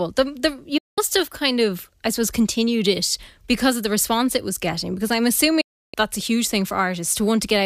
The, the, you must have kind of, I suppose, continued it because of the response it was getting. Because I'm assuming that's a huge thing for artists to want to get